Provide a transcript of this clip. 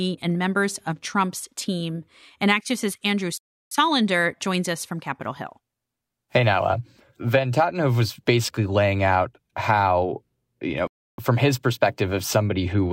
and members of Trump's team. And Axios' Andrew Solender joins us from Capitol Hill. Hey, Niala. Van Tatenhove was basically laying out how you know, from his perspective of somebody who